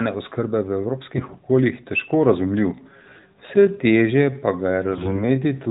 oskrbe v evropskih okoljih težko razumljiv, vse težje pa ga je razumeti